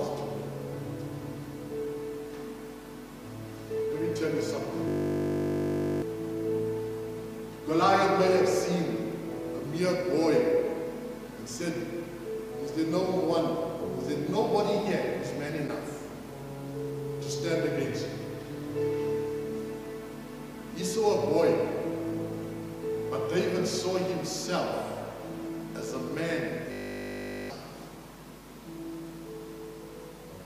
Let me tell you something. Goliath may have seen a mere boy and said, is there no one, is there nobody here who's man enough to stand against him?" He saw a boy, but David saw himself